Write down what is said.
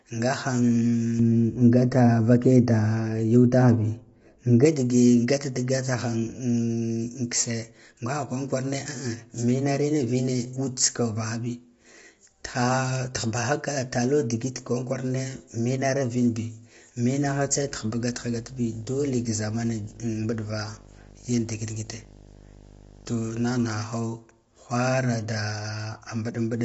na ahaan gata vake da ya udah bi nga de gata da gatahan kisse ngahan kwaran kwarane manarin vine ud tsika bahabi tiha tinbah a tilo digid kwaran kwarane menara vin bi menaha tse tin ba ka gadha gatabi dole ka zunmanɓalva yun digid digite to nigha nighaho whara da mɓuɗa